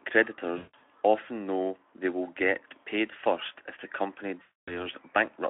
creditors often know they will get paid first if the company declares bankruptcy.